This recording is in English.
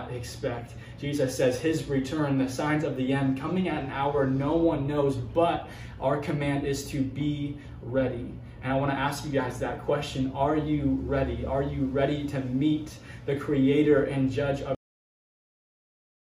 expect. Jesus says, His return, the signs of the end, coming at an hour no one knows, but our command is to be ready. And I want to ask you guys that question Are you ready? Are you ready to meet? the creator and judge of